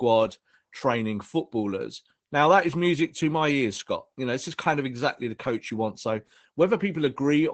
squad training footballers. Now, that is music to my ears, Scott. You know, this is kind of exactly the coach you want. So, whether people agree